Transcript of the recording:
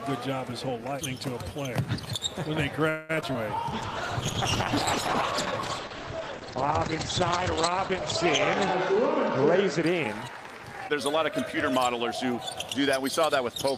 a good job his whole life to a player when they graduate. Lob inside Robinson. Lays it in there's a lot of computer modelers who do that. We saw that with poker,